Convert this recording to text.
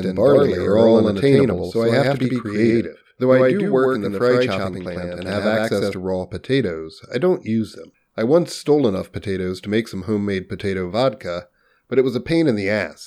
and barley are all unattainable, so I have to be creative. Though I do work in the fry chopping plant and have access to raw potatoes, I don't use them. I once stole enough potatoes to make some homemade potato vodka, but it was a pain in the ass,